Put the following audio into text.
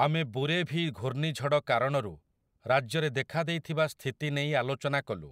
ଆମେ ବୁରେଭି ଘୂର୍ଣ୍ଣିଝଡ଼ କାରଣରୁ ରାଜ୍ୟରେ ଦେଖାଦେଇଥିବା ସ୍ଥିତି ନେଇ ଆଲୋଚନା କଲୁ ।